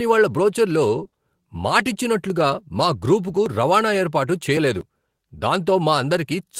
వాళ్ళ బ్రోచర్లో మాటిచ్చినట్లుగా మా గ్రూపుకు రవాణా ఏర్పాటు చేయలేదు, దాంతో మా అందరికీ